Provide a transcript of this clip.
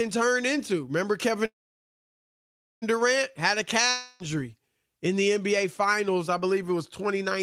can turn into. Remember, Kevin Durant had a calf injury in the NBA Finals, I believe it was 2019